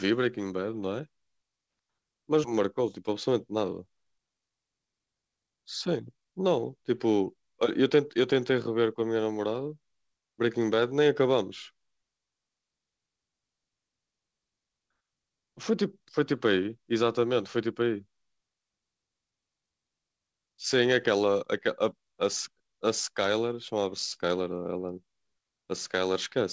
vi Breaking Bad, não é? Mas me marcou, tipo, absolutamente nada. Sim, não, tipo, olha, eu tentei, eu tentei rever com a minha namorada Breaking Bad, nem acabamos. Foi tipo, foi tipo aí, exatamente, foi tipo aí. Sim, aquela, aque- a, a, S- a Skylar, chamava-se Skylar, ela, a Skylar esquece,